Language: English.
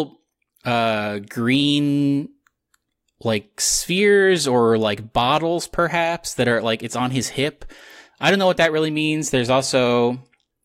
uh, green like spheres or like bottles, perhaps, that are like it's on his hip. I don't know what that really means. There's also